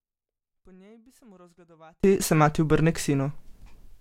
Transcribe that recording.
Po njej bi se moral zgledovati, se mati obrne k sinu.